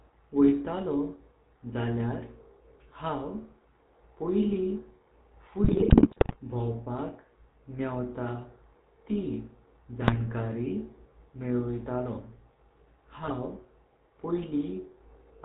वोइतलो जाल्यार हाव पोईली फूई भावपाक मेवता ती जानकरी मेवतालो। हाव पोईली